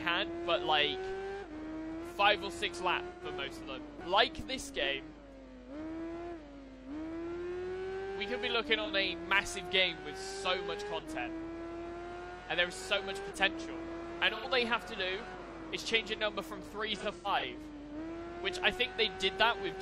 had, but like five or six laps for most of them, like this game, we could be looking on a massive game with so much content. And there is so much potential. And they have to do is changing number from 3 to 5. Which I think they did that with